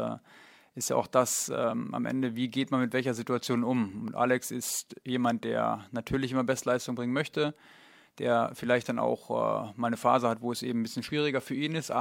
ist ja auch das ähm, am Ende, wie geht man mit welcher Situation um. Und Alex ist jemand, der natürlich immer Bestleistung bringen möchte, der vielleicht dann auch äh, mal eine Phase hat, wo es eben ein bisschen schwieriger für ihn ist,